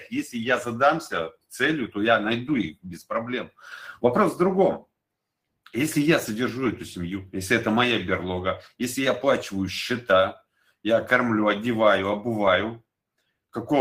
если я задамся целью, то я найду их без проблем. Вопрос в другом. Если я содержу эту семью, если это моя берлога, если я оплачиваю счета, я кормлю, одеваю, обуваю. Какого